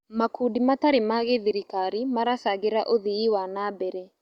Makundi matarĩ ma gĩthirikari maracangĩra ũthii wa na mbere.